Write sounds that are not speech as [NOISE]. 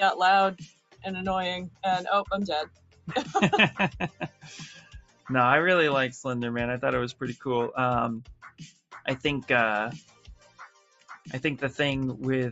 got loud and annoying, and oh, I'm dead. [LAUGHS] no, I really like Slender Man. I thought it was pretty cool. Um, I think uh, I think the thing with